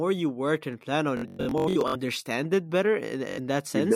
more you work and plan on it, the more you understand it better in, in that sense.